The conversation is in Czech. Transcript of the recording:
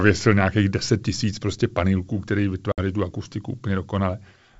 zavěsil nějakých 10 tisíc prostě panílků, který vytváří tu akustiku úplně dokonale